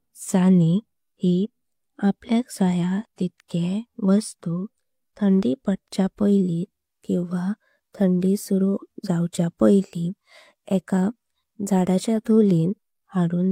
चणी हि आपल्याक जया तित्कें वस्तु थाडी पाडच्य पायलित। किव्हा थांदी सुरु जावच्या पायली एका जाडाचें धोलिन। हाडुंक